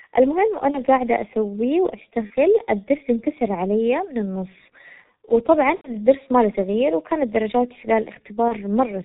المهم وأنا قاعدة أسويه وأشتغل الضرس انكسر عليا من النص، وطبعاً الضرس ما له تغيير وكانت درجاتي في ذا الاختبار مرة